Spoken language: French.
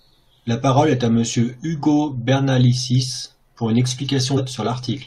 La parole est à Monsieur Ugo Bernalicis, pour une explication vote sur l’article.